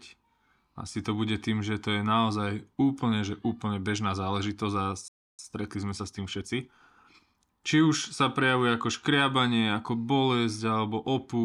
Asi to bude tým, že to je naozaj úplne, že úplne bežná záležitosť a stretli sme sa s tým všetci. Či už sa prejavuje ako škriabanie, ako bolesť alebo opuch.